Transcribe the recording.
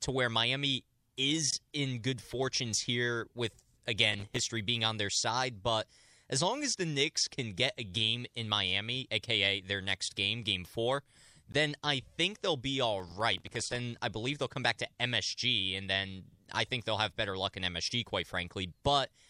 to where Miami is in good fortunes here with, again, history being on their side. But as long as the Knicks can get a game in Miami, aka their next game, game four, then I think they'll be all right because then I believe they'll come back to MSG and then I think they'll have better luck in MSG, quite frankly. But